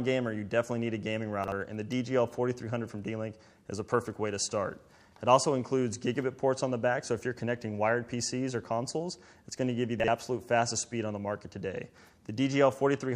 gamer, you definitely need a gaming router, and the DGL 4300 from D-Link is a perfect way to start. It also includes gigabit ports on the back, so if you're connecting wired PCs or consoles, it's going to give you the absolute fastest speed on the market today. The DGL 4300